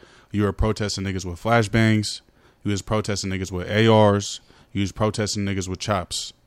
You are protesting niggas with flashbangs. You is protesting niggas with ARs. You is protesting niggas with chops.